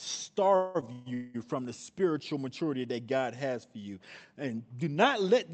starve you from the spiritual maturity that God has for you. And do not let